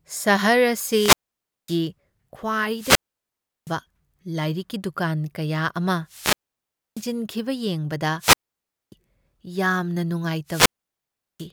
ꯁꯍꯔ ꯈ꯭ꯋꯥꯏꯗꯒꯤ ꯂꯥꯏꯔꯤꯛꯀꯤ ꯗꯨꯀꯥꯟ ꯀꯌꯥ ꯑꯃ ꯊꯤꯡꯖꯤꯟꯈꯤꯕ ꯌꯦꯡꯕꯗ ꯌꯥꯝꯅ ꯅꯨꯡꯉꯥꯏꯇꯕ